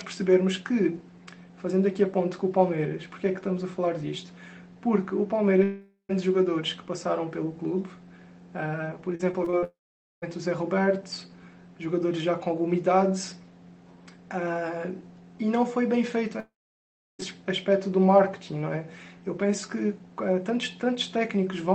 percebermos que, fazendo aqui a ponte com o Palmeiras, porque é que estamos a falar disto? porque o Palmeiras grandes jogadores que passaram pelo clube. Uh, por exemplo, agora o Zé Roberto, jogadores já com alguma idade. Uh, e não foi bem feito é, esse, aspecto do marketing, não é? Eu penso que ah, tantos, tantos técnicos vão